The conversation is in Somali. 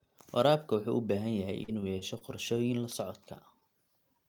Waraabka wuxuu u baahan yahay inuu yeesho qorshooyin la socodka.